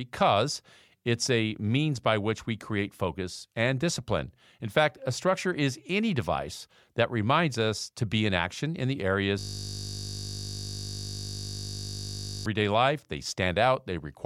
because it's a means by which we create focus and discipline. In fact, a structure is any device that reminds us to be in action in the areas everyday life, they stand out, they require